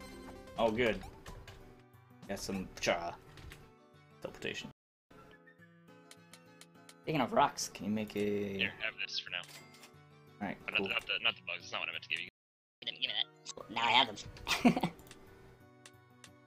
oh, good. Got some cha teleportation. Speaking of rocks, can you make a? Here, have this for now. All right, cool. Not the, not, the, not the bugs. That's not what I meant to give you. Give me that. Now I have them.